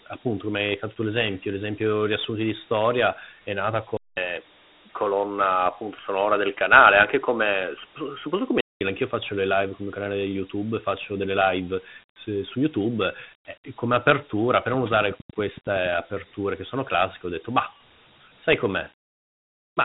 appunto come hai fatto l'esempio, l'esempio riassunti di storia è nata come colonna appunto sonora del canale, anche come soprattutto come sigla, anch'io faccio le live come canale di YouTube, faccio delle live su, su YouTube eh, come apertura, per non usare queste aperture che sono classiche, ho detto "Ma sai com'è? Ma